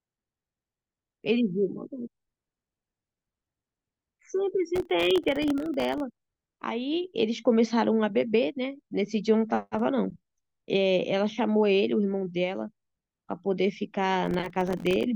Ele viu maldade. Sempre se entende, era irmão dela. Aí eles começaram a beber, né? Nesse dia eu não tava, não. É, ela chamou ele, o irmão dela, para poder ficar na casa dele,